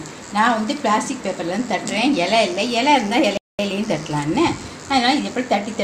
நான் வந்து பிளாஸ்டிக் பேப்பர்லேருந்து தட்டுறேன் இலை இல்லை இலை இருந்தால் இலையிலையும் தட்டலான்னு அதனால் இது எப்படி தட்டி